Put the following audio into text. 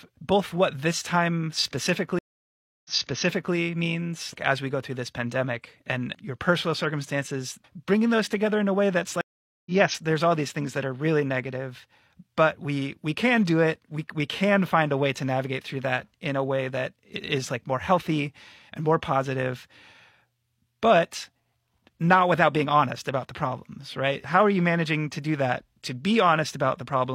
both what this time specifically means as we go through this pandemic and your personal circumstances, bringing those together in a way that's like, yes, there's all these things that are really negative, but we we can do it. We we can find a way to navigate through that in a way that is like more healthy and more positive. But not without being honest about the problems, right? How are you managing to do that to be honest about the